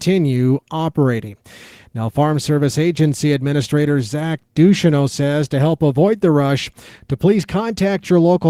continue operating. Now, Farm Service Agency Administrator Zach Ducheneaux says to help avoid the rush, to please contact your local